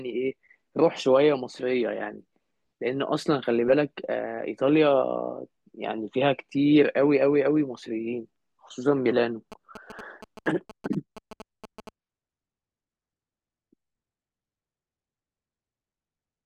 ايه روح شوية مصرية يعني لان اصلا خلي بالك آه، ايطاليا يعني فيها كتير قوي قوي قوي مصريين خصوصا ميلانو